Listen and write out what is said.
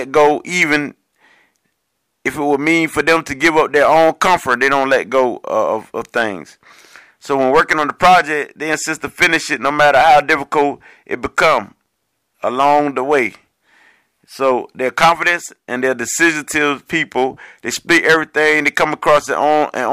go even if it would mean for them to give up their own comfort. They don't let go of, of things. So when working on the project, they insist to finish it no matter how difficult it become along the way. So their confidence and their decisionative people, they split everything. They come across their own and